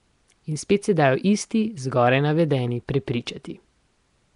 In spet se dajo isti, zgoraj navedeni, prepričati.